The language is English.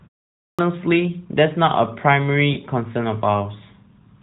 honestly that's not a primary concern of ours